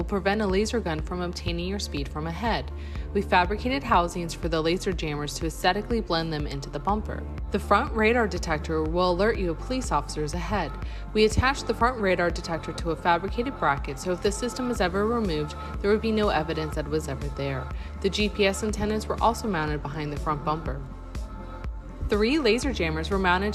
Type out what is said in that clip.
prevent a laser gun from obtaining your speed from ahead. We fabricated housings for the laser jammers to aesthetically blend them into the bumper. The front radar detector will alert you of police officers ahead. We attached the front radar detector to a fabricated bracket so if the system is ever removed, there would be no evidence that it was ever there. The GPS antennas were also mounted behind the front bumper. Three laser jammers were mounted